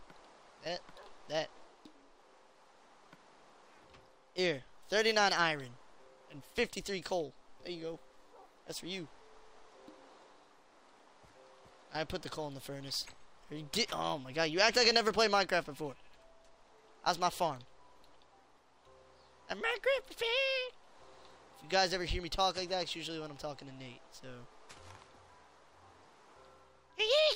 That. That. Here. 39 iron. And 53 coal. There you go. That's for you. I put the coal in the furnace. You Oh my god, you act like I never played Minecraft before. How's my farm? I'm Minecraft fan. If you guys ever hear me talk like that, it's usually when I'm talking to Nate, so.